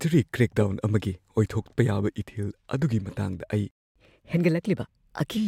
crackdown ꯑꯃꯒꯤ ꯑꯣꯏꯊꯣꯛꯄ ꯌꯥꯕ ꯏꯊꯤꯜ ꯑꯗꯨꯒꯤ ꯃꯇꯥꯡꯗ ꯑꯩ ꯍꯦꯟꯒꯠꯂꯛꯂꯤꯕ